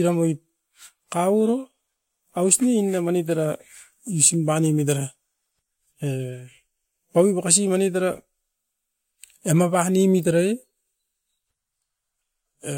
oit, kau'ro aus ne inda manit era usim ban oumit era e paui bakasi manit era ema panemit era e,